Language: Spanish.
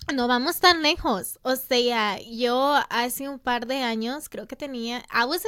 no vamos tan lejos. O sea, yo hace un par de años creo que tenía, I was